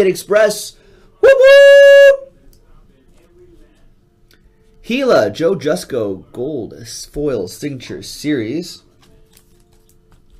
Hit Express. Whoop whoop! Gila, Joe Jusko, Gold Foil Signature Series.